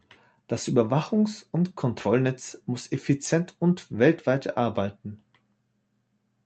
Das Überwachungs- und Kontrollnetz muss effizient und weltweit arbeiten.